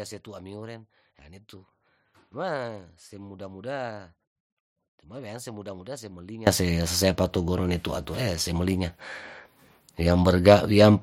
piase tua miuren hanitu huma se muda muda tumawean se muda muda semolinga se seseapatu gorone se molinga yang berga wiampe